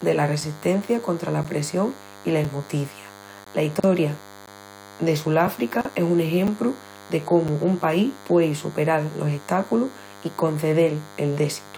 dela ressestencia contra l'apressión i la injusticia. La estoria de Suláfrica es un exempru de cómu un país puéi superal los estáculus i concedel el déssitu.